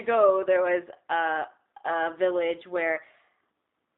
ago there was a, a village where